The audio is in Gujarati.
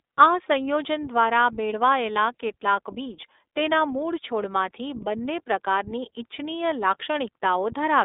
આ સંયોજન દ્વારા મેળવાયેલા કેટલાંક બીજ તેના મૂળ છોડમાંથી બન્ને પ્રકારની ઇચ્છનીય લાક્ષણિકતાઓ ધરાવે